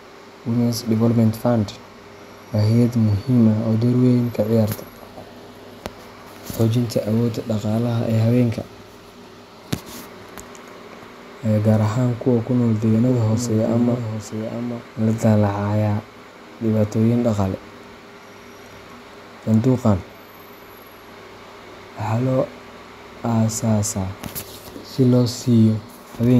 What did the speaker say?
Women's Development Fund waa hay’ad muhiim ah oo door weyn ka ciyaarta xoojinta awoodda dhaqaalaha ee haweenka, gaar ahaan kuwa ku nool deegaanada hooseeya ama la daalaa dhacaya dhibaatooyin dhaqaale. Sanduuqan waxaa loo aasaasaa si loo siiyo haweenka